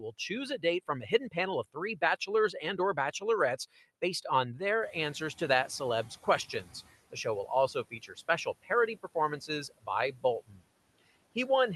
will choose a date from a hidden panel of three bachelors and or bachelorettes based on their answers to that celeb's questions. The show will also feature special parody performances by Bolton. He won